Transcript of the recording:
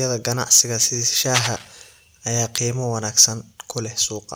ganacsiga sida shaaha ayaa qiimo wanaagsan ku leh suuqa.